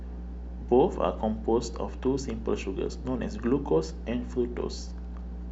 both are composed of two simple sugars known as glucose and fructose